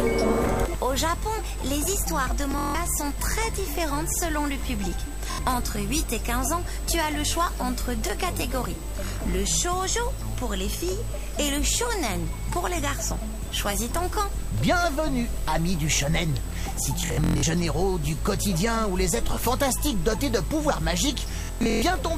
Au Japon, les histoires de manga sont très différentes selon le public. Entre 8 et 15 ans, tu as le choix entre deux catégories. Le shoujo pour les filles et le shonen pour les garçons. Choisis ton camp. Bienvenue, ami du shonen. Si tu aimes les jeunes héros du quotidien ou les êtres fantastiques dotés de pouvoirs magiques, tu es bien tombé.